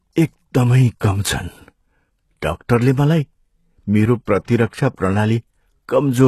एकदमै कम छन्। डाक्टरले मलाई मेरो प्रतिरक्षा प्रणाली कमजोर